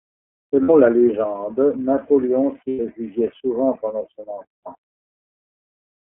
Selon la légende, Napoléon s'y réfugiait souvent pendant son enfance.